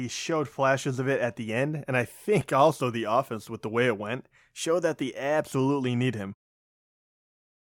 showed flashes of it at the end, and I think also the offense with the way it went showed that they absolutely need him. I mean, they need that